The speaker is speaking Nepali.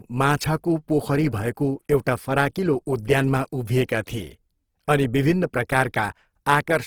माछाको पोखरीले भएको एउटा फराकिलो उद्यानमा उभिएका थिए अनि विभिन्न प्रकारका आकर्षक